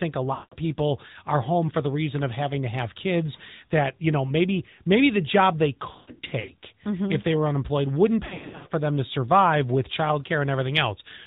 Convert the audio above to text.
think a lot people are home for the reason of having to have kids that, you know, maybe maybe the job they could take mm-hmm. if they were unemployed wouldn't pay enough for them to survive with childcare and everything else.